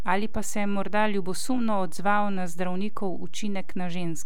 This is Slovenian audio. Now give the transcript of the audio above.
Ali pa se je morda ljubosumno odzval na zdravnikov učinek na ženske?